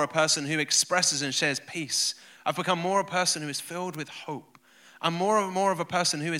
a person who expresses and shares peace. I've become more a person who is filled with hope. I'm more and more of a person who is